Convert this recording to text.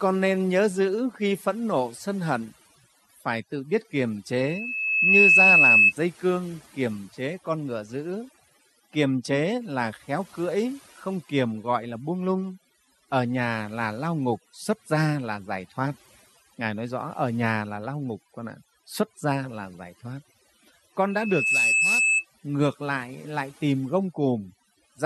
con nên nhớ giữ khi phẫn nộ sân hận phải tự biết kiềm chế như ra làm dây cương kiềm chế con ngựa dữ kiềm chế là khéo cưỡi không kiềm gọi là buông lung ở nhà là lao ngục xuất ra là giải thoát ngài nói rõ ở nhà là lao ngục con ạ xuất ra là giải thoát con đã được giải thoát ngược lại lại tìm gông cùm